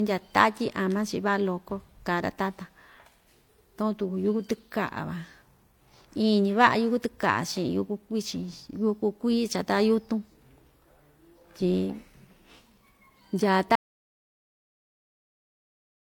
ndya tatyi amachi va'a loko ka'an ra‑tatan takuan tuku yúku tɨka'a van iin‑ñi va'a yúku tɨka'a chi'in yúku kuichin yúku kuii chata yutun tyi ndyaa tatyi